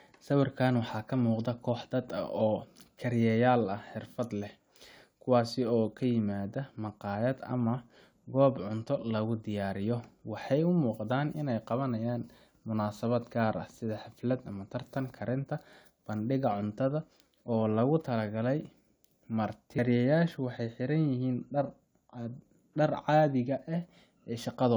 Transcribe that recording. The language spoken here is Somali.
Sawirka waxaa ka muuqda koox dad ah oo ah kariyeyaal xirfad leh, kuwaas oo isu yimaaday maqaayad ama goob cunto lagu diyaariyo. Waxay u muuqdaan inay qabanayaan munaasabad gaar ah, sida xaflad, tartan karinta, bandhig cunto oo loogu talagalay martida Kariyeyaashu waxay xidhan yihiin dharka caadiga ah ee shaqadooda,